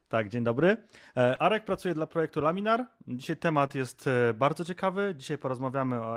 Tak, dzień dobry. E, Arek pracuje dla projektu Laminar. Dzisiaj temat jest e, bardzo ciekawy. Dzisiaj porozmawiamy o